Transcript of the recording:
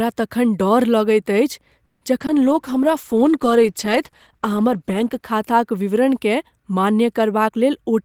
तखन डर लगैत अछि जखन लोक हमरा फोन करैत छथि आ हमर बैंक खाताक विवरणकेँ मान्य करबाक लेल ओ.